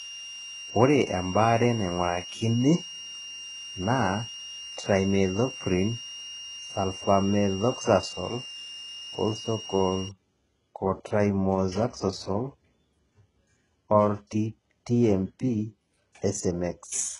Ore ebaare naing'urakini naa trimethoprim sulfamethoxazole (also called co trimoxazole, or TMP SMX).